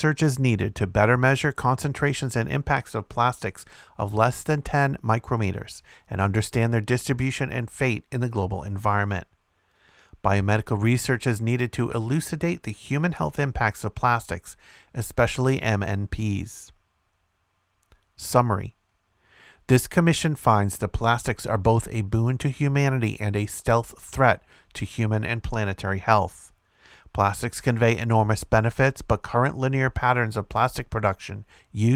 is needed to better measure concentrations and impacts of plastics of less than 10 micrometers and understand their distribution and fate in the global environment. Biomedical research is needed to elucidate the human health impacts of plastics, especially MNPs. Summary This commission finds that plastics are both a boon to humanity and a stealth threat to human and planetary health. Plastics convey enormous benefits, but current linear patterns of plastic production, use,